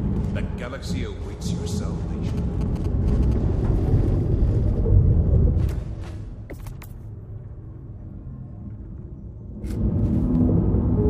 The galaxy awaits your soul.